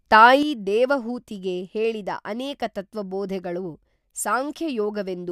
ತಾಯಿ ದೇವಹೂತಿಗೆ ಹೇಳಿದ ಅನೇಕ ತತ್ವಬೋಧೆಗಳು ಸಾಂಖ್ಯಯೋಗವೆಂದು